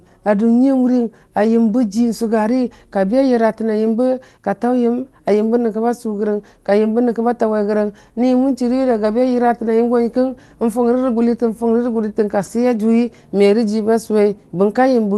a dəg nyui a murɨyəng a yəmbə ji sʊgari ka be yəratənna yəmbə, ka taʊ yəm a yəmbe nyenkə ba sʊgərəng a yəmbe yamkə ba taʊwerəng ni wʊ mən chʊriwe be yəra təna yəm go nyənkəng, nfʊngre rə gʊlitə, nfungre rə gʊlitən ka biya jʊwi me rə ji ba sʊwei, bən ka a yəmbə